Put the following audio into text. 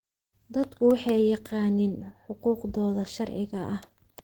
Dadku waxay yaqaaniin xuquuqdooda sharciga ah.